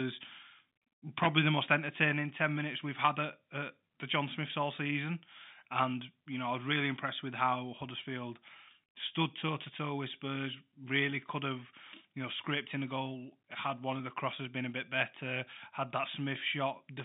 was probably the most entertaining ten minutes we've had at, at the John Smiths all season. And you know, I was really impressed with how Huddersfield stood toe to toe with Spurs. Really could have, you know, scraped in a goal had one of the crosses been a bit better. Had that Smith shot